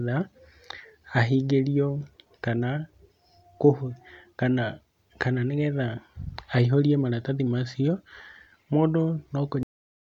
ahingĩrio kana, kũhũ, kana, kana nĩgetha aihũrie maratathi macio. Mũndũ no kũnyita